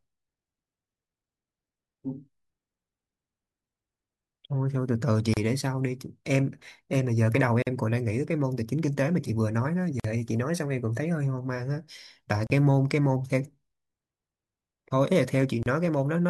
Thôi thôi từ từ chị để sau đi Chị- em em là giờ cái đầu em còn đang nghĩ tới cái môn tài chính kinh tế mà chị vừa nói đó giờ chị nói xong em cũng thấy hơi hoang mang á tại cái môn cái môn theo thôi ý là theo chị nói cái môn đó nó